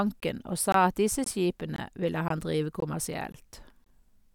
banken og sa at disse skipene ville han drive kommersielt.